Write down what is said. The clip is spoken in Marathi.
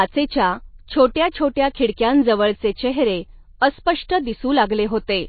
काचेच्या, छोट्या छोट्या खिडक्यांजवळचे चेहरे, अस्पष्ट दिसू लागले होते.